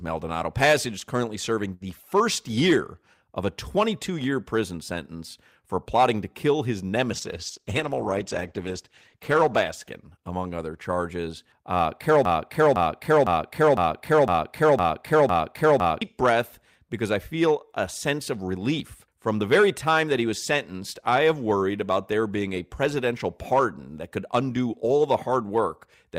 Maldonado Passage is currently serving the first year of a 22 year prison sentence for plotting to kill his nemesis, animal rights activist Carole Baskin, among other charges. Uh, Carole deep breath because I feel a sense of relief from the very time that he was sentenced, I have worried about there being a presidential pardon that could undo all the hard work that